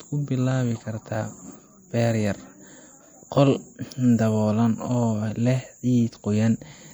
ku bilawi kartaa beer yar qol yar oo leh cid qoyan